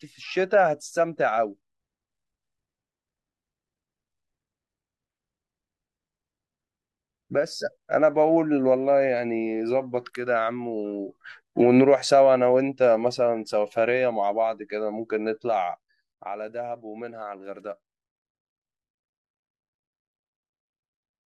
في الشتاء هتستمتع قوي بس انا بقول والله يعني ظبط كده يا عم و... ونروح سوا انا وانت مثلا سفرية مع بعض كده ممكن نطلع على دهب ومنها على الغردقة